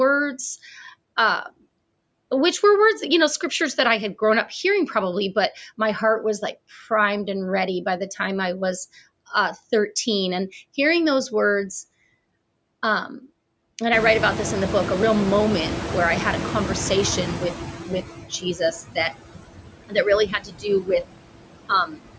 words, um, which were words, you know, scriptures that I had grown up hearing probably, but my heart was like primed and ready by the time I was uh, 13. And hearing those words, um, and I write about this in the book, a real moment where I had a conversation with with Jesus that that really had to do with um,